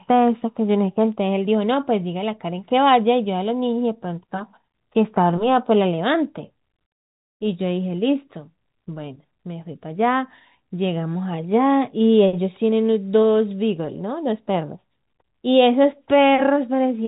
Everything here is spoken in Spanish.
contesta, que yo no sé qué. Entonces él dijo, no, pues dígale a Karen que vaya y yo a los niños y de pronto, si está dormida, pues la levante. Y yo dije, listo. Bueno, me fui para allá, llegamos allá y ellos tienen u- dos beagle, ¿no? Dos perros. Y esos perros parecían